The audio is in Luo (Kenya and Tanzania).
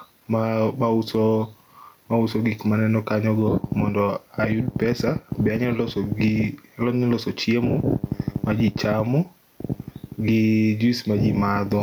ma mauso mauso gik maneno kanyogo mondo ayud pesa. Be anyalo loso gi anyalo loso chiemo maji chamo gi juice ma jii madho.